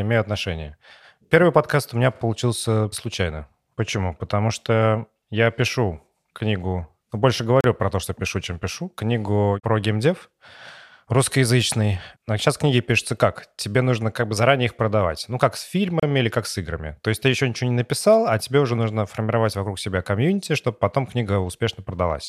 имею отношение. Первый подкаст у меня получился случайно. Почему? Потому что я пишу книгу, ну, больше говорю про то, что пишу, чем пишу, книгу про геймдев русскоязычный. А сейчас книги пишутся как? Тебе нужно как бы заранее их продавать. Ну, как с фильмами или как с играми. То есть ты еще ничего не написал, а тебе уже нужно формировать вокруг себя комьюнити, чтобы потом книга успешно продалась.